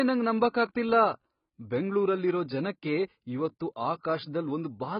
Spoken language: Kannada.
ನಂಗ್ ನಂಬಕ್ಕಾಗ್ತಿಲ್ಲ! ಬೆಂಗ್ಳೂರಲ್ಲಿರೋ ಜನಕ್ಕೆ ಇವತ್ತು ಆಕಾಶ್ದಲ್ ಒಂದ್